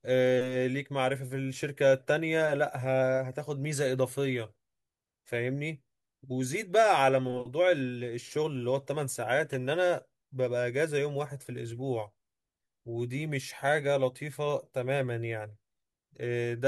اه ليك معرفة في الشركة التانية لا ه- هتاخد ميزة إضافية فاهمني وزيد بقى على موضوع ال- الشغل اللي هو الثمان ساعات ان انا ببقى اجازة يوم واحد في الاسبوع ودي مش حاجة لطيفة تماما يعني اه ده